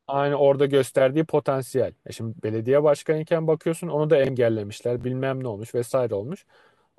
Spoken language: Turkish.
Aynı orada gösterdiği potansiyel. E şimdi belediye başkanıyken bakıyorsun onu da engellemişler. Bilmem ne olmuş vesaire olmuş.